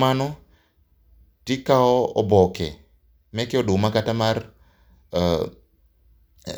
kamano, tikao oboke meke oduma kata mar